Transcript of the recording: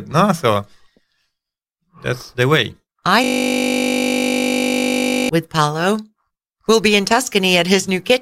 it no so that's the way i with paolo will be in tuscany at his new